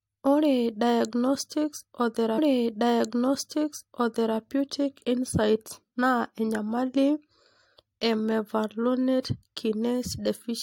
Ore Diagnostics o therapeutic insights na enyamali e mevalonate kinase